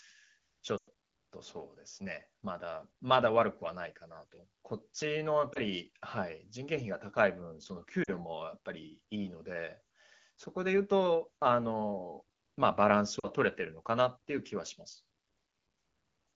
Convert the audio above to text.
ちょとそうですね。まだ、まだ悪くはないかなと。こっちのやっぱり、はい、人件費が高い分、その給料もやっぱりいいので、そこで言うと、あの、まあ、バランス取れてるのかなっていう気はします。